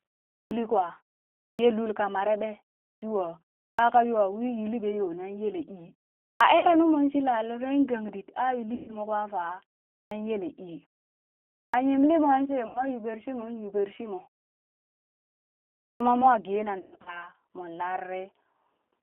uli kwaa ye lul ka mare ɓee shuu aa? ɓaka yo aa wii yuu liɓee yoo nan yele ii, aa are nu mong shi lareren gandit a yuu mwa kwa faa nan yeelee ii a yemlemwan shee yuu bershimon yuu bershimo kuma mwa geena nuŋ ka mon larare